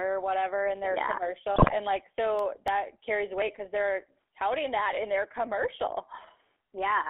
or whatever in their yeah. commercial and like so that carries weight because they're touting that in their commercial yeah